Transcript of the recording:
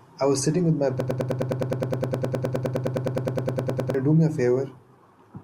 I was sitting with my best you do me a favor?"